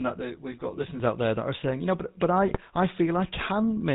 that the, we've got listeners out there that are saying you know but but I I feel I can make